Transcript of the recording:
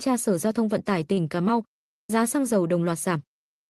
tra Sở Giao thông Vận tải tỉnh Cà Mau. Giá xăng dầu đồng loạt giảm.